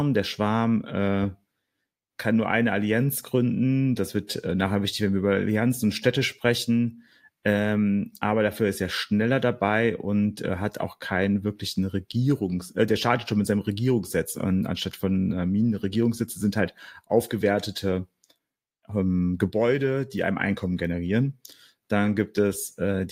Der Schwarm äh, kann nur eine Allianz gründen. Das wird äh, nachher wichtig, wenn wir über Allianzen und Städte sprechen. Ähm, aber dafür ist er schneller dabei und äh, hat auch keinen wirklichen Regierungs-, äh, der startet schon mit seinem Regierungssitz. Und anstatt von äh, Minen, Regierungssitze sind halt aufgewertete ähm, Gebäude, die einem Einkommen generieren. Dann gibt es äh,